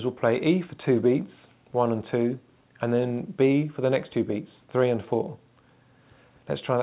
we'll play E for two beats, one and two, and then B for the next two beats, three and four. Let's try that